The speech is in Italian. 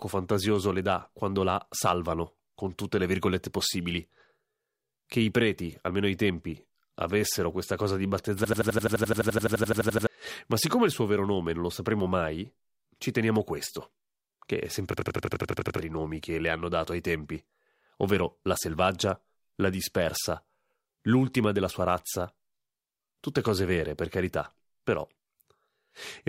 fantasioso le dà quando la salvano, con tutte le virgolette possibili. Che i preti, almeno ai tempi, avessero questa cosa di battezzare Ma siccome il suo vero nome non lo sapremo mai, ci teniamo questo, che è sempre altri nomi che le hanno dato ai tempi, ovvero la selvaggia la dispersa, l'ultima della sua razza. Tutte cose vere, per carità, però. E